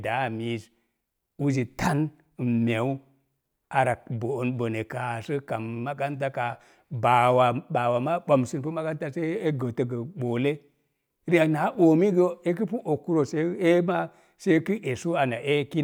daa miiz, uzi n meeu ara bo'on kaa sə kamn makaranta kaa ɓomsən po makaranta see e gətə gə bille. Ri'ak naa oomi gə, ekəpu okurə so eemaa see kə esu ina ee kino